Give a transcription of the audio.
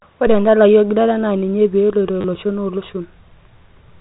ore endala ai olgita naa ninye pee aloito iloshon oo iloshon